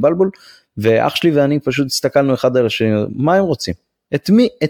בבלבול ואח שלי ואני פשוט הסתכלנו אחד על השני מה הם רוצים את מי את